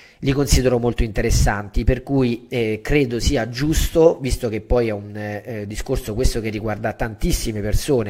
li considero molto interessanti, per cui eh, credo sia giusto, visto che poi è un eh, eh discorso questo che riguarda tantissime persone,